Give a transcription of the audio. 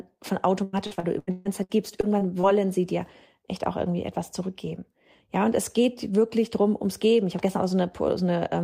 von automatisch, weil du immer die ganze Zeit gibst, irgendwann wollen sie dir echt auch irgendwie etwas zurückgeben. Ja, und es geht wirklich drum ums Geben. Ich habe gestern auch so eine, so eine,